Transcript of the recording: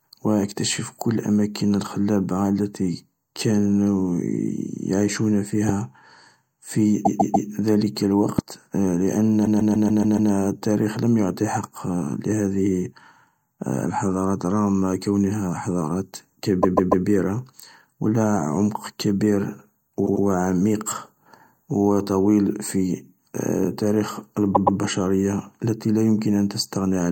و أكتشف كل الأماكن الخلابة التي كانو يعيشون فيها، في ذلك الوقت، لان التاريخ لم يعط حق لهذه الحضارات رغم كونها حضارات كبيرة. و لها عمق كبير و عميق و طويل في تاريخ البشرية التي لايمكن ان تستغني